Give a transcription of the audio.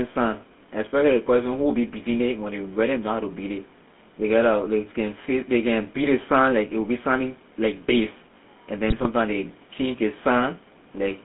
sign especially when ley person who will be beating it when ley really know how to beat it ley get a ley can fit ley can beat ley sign like a will be signing like base and then sometime ley change ley sign like